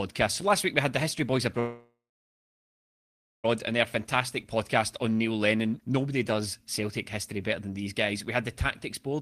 podcasts. So last week we had the History Boys Abroad and their fantastic podcast on Neil Lennon. Nobody does Celtic history better than these guys. We had the Tactics Board.